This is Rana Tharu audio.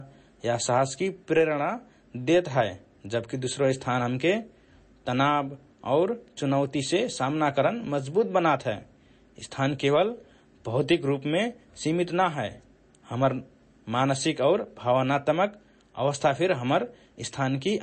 या साहसकि प्रेरणा देत हए जबकि दुसरो स्थान हमके तनाव और चुनौतिसे सामना करन मजबुत बनात हए । स्थान केवल भौतिक रुपमे सिमित ना हए, हमर मानसिक और भावनात्मक अवस्था फिर हमर “स्थान” कि